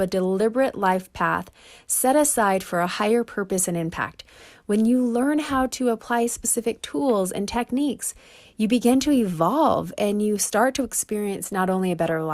a deliberate life path set aside for a higher purpose and impact. When you learn how to apply specific tools and techniques, you begin to evolve and you start to experience not only a better